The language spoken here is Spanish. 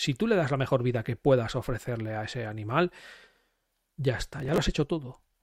si tú le das la mejor vida que puedas ofrecerle a ese animal, ya está, ya lo has hecho todo.